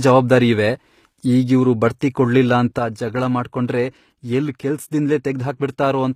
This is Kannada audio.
ಜವಾಬ್ದಾರಿ ಇವೆ, ಈಗ್ ಇವ್ರ್ ಬಡ್ತಿ ಕೊಡ್ಲಿಲ್ಲ ಅಂತ ಜಗ್ಳ ಮಾಡ್ಕೊಂಡ್ರೆ ಎಲ್ಲ್ ಕೆಲ್ಸ್ದಿಂದ್ಲೇ ತೆಗ್ದ್ಹಾಕ್ಬಿಡ್ತಾರೋ